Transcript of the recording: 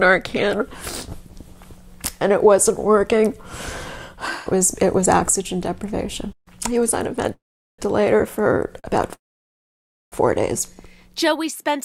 Narcan and it wasn't working. It was, it was oxygen deprivation. He was on a ventilator for about four days. Joey spent